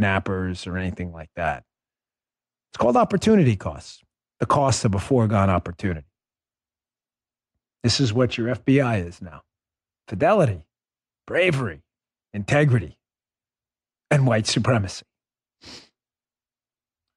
kidnappers, or anything like that. It's called opportunity costs, the cost of a foregone opportunity. This is what your FBI is now fidelity, bravery, integrity, and white supremacy.